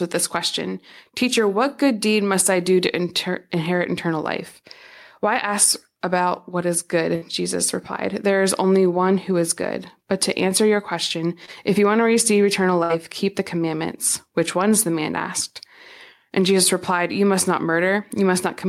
with this question Teacher, what good deed must I do to inter- inherit eternal life? Why ask about what is good? Jesus replied, There is only one who is good. But to answer your question, if you want to receive eternal life, keep the commandments. Which ones? the man asked. And Jesus replied, You must not murder. You must not